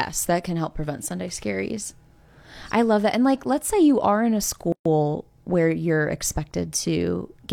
that can help prevent Sunday scaries. I love that. And like, let's say you are in a school where you're expected to